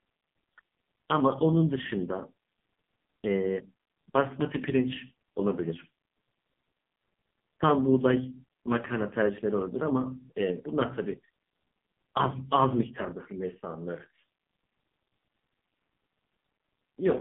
Ama onun dışında e, basmati pirinç olabilir. Tam buğday makarna tercihleri olabilir ama e, bunlar tabii az az miktarda Rümeysa Hanım evet.